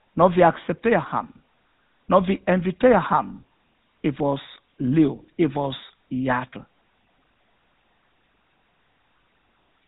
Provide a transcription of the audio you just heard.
Not we accept ham. Not we invite ham. It was Leo, It was Yat.